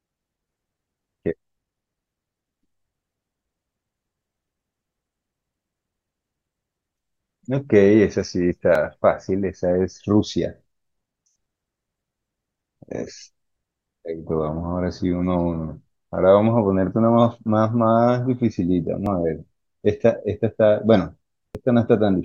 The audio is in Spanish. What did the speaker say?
Ok, esa sí está fácil, esa es Rusia. Es, perfecto, vamos ahora sí uno a uno. Ahora vamos a ponerte una más, más, más dificilita, vamos a ver. Esta, esta está, bueno, esta no está tan